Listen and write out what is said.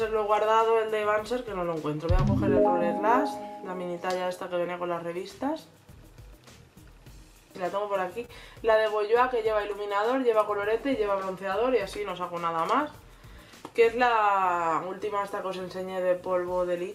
lo he guardado, el de Banser, que no lo encuentro. Voy a coger el Roller Lash, la mini talla esta que venía con las revistas. La tengo por aquí. La de Boyoa que lleva iluminador, lleva colorete, lleva bronceador y así no saco nada más. Que es la última esta que os enseñé de polvo